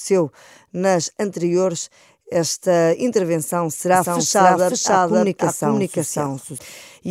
nas anteriores, esta intervenção será fechada à comunicação social. E